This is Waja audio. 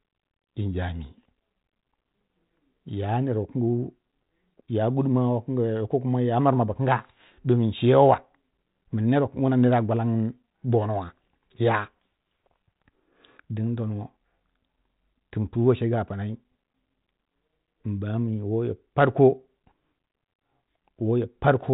yi njami ya ner wu kin, ya gudumawa wu kinge ko kuma ya mirma bu kinga bu incewe wa min ner wukin wuna mere a gwalan gin bo nuwa ya, ding tono tun puwei cegu a pnai, mbami woyo parko